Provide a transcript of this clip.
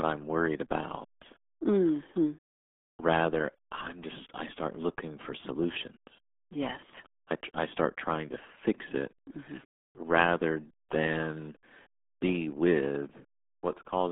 I'm worried about. Mm-hmm. Rather, I'm just I start looking for solutions. Yes. I tr- I start trying to fix it mm-hmm. rather than be with what's causing